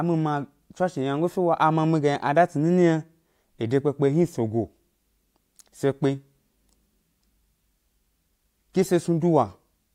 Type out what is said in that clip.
a mi ma tswashe wyangofe a ma mi ge a dá tsi nini yna, ede kpekpe hni se go se kpe, ke se snu duwa